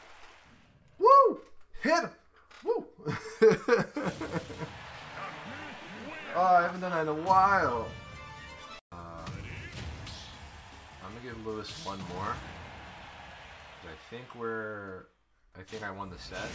Oh, I haven't done that in a while. Uh, I'm gonna give Lewis one more. I think we're... I think I won the set.